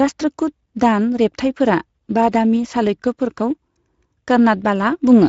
राष्ट्रकुट दान रेब्थायफोरा बादामी चालुक्यफोरखौ कर्नाटबाला बुङौ।